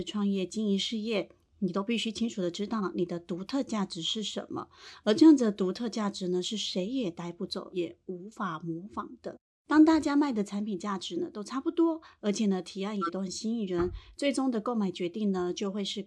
创业经营事业。你都必须清楚的知道你的独特价值是什么，而这样子的独特价值呢，是谁也带不走，也无法模仿的。当大家卖的产品价值呢都差不多，而且呢提案也都很吸引人，最终的购买决定呢就会是